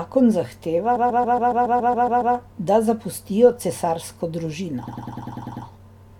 zakon zahteva, da zapustijo cesarsko družino.